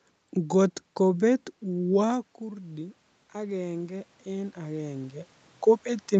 Ngot kobet wakurdi agenge eng agenge kobeti